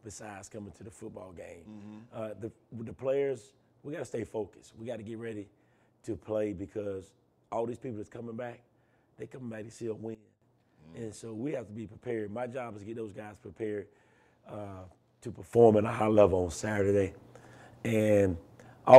besides coming to the football game. Mm-hmm. Uh, the, the players, we got to stay focused. We got to get ready to play because all these people that's coming back, they come back, to see a win. Mm. And so we have to be prepared. My job is to get those guys prepared uh, to perform at a high level on Saturday. And all